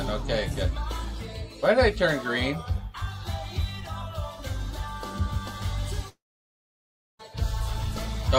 Okay, good. Why did I turn green?